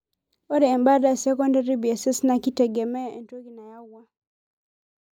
Ore embata e secondary BSS naa keitegemea entoki nayawua.